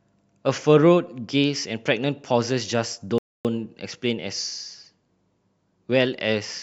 a furrowed gaze and pregnant pause just don't explain as well as